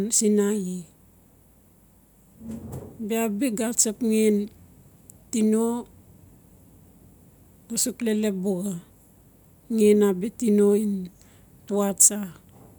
sinaiie bia bi ga atsap ngen tino suk lelep buxaa hen abia tino ngen tuaa tsa